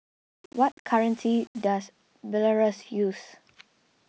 what currency does Belarus use